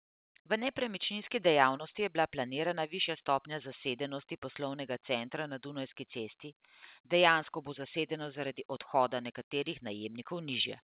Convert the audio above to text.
V nepremičninski dejavnosti je bila planirana višja stopnja zasedenosti poslovnega centra na Dunajski cesti, dejansko bo zasedenost zaradi odhoda nekaterih najemnikov nižja.